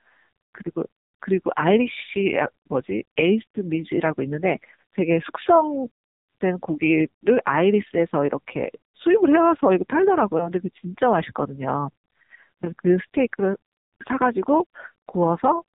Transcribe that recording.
그리고 그리고 아이리쉬 야- 뭐지? 에이스드 미즈라고 있는데 되게 숙성된 고기를 아이리스에서 이렇게 수입을 해와서 이거 팔더라고요. 근데 그 진짜 맛있거든요. 그래서 그 스테이크를 사가지고 구워서